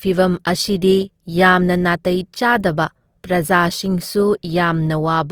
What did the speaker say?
ꯐꯤꯚꯝ ꯑꯁꯤꯗꯤ ꯌꯥꯝꯅ ꯅꯥꯇꯩ ꯆꯥꯗꯕ, ꯄ꯭ꯔꯖꯥꯁꯤꯡꯁꯨ ꯌꯥꯝꯅ ꯋꯥꯕ